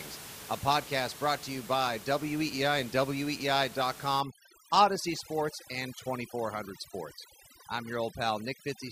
a podcast brought to you by WEEI and WEEI.com, Odyssey Sports, and 2400 Sports. I'm your old pal, Nick Fitzy